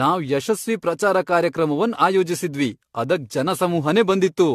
ನಾವ್ ಯಶಸ್ವಿ ಪ್ರಚಾರ ಕಾರ್ಯಕ್ರಮವನ್ ಆಯೋಜಿಸಿದ್ವಿ , ಅದಕ್ ಜನಸಮೂಹನೇ ಬಂದಿತ್ತು.